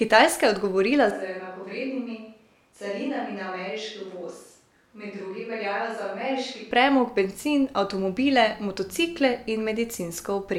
Kitajska je odgovorila z enakovrednimi carinami na ameriški uvoz, med drugim veljajo za ameriški premog, bencin, avtomobile, motocikle in medicinsko